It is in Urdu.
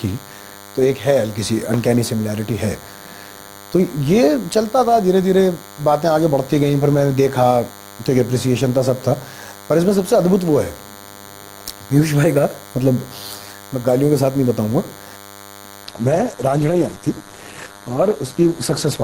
دیکھی تو ایک ہے انکینی سملیرٹی ہے تو یہ چلتا تھا دھیرے دھیرے باتیں آگے بڑھتی گئیں پھر میں نے دیکھا تو ایک اپریسیشن تھا سب تھا پر اس میں سب سے ادبت وہ ہے پیوش بھائی کا مطلب میں گالیوں کے ساتھ نہیں بتاؤں گا میں رانجھڑا ہی آئی تھی اور اس کی سکسیس